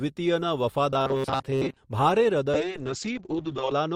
દ્વિતીયના વફાદારો સાથે ભારે હૃદયે નસિબ ઉદ દૌલાનો